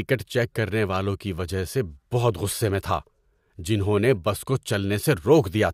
ticket check کرنے والوں کی وجہ سے بہت غصے میں تھا، جنہوں نے بس کو چلنے سے روک دیا